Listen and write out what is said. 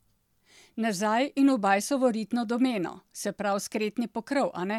Nazaj in v Bajsovo ritno domeno, se prav skretni pokrov, a ne?